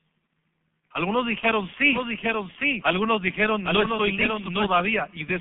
Algunos dijeron sí, algunos dijeron, no estoy listo todavía, y de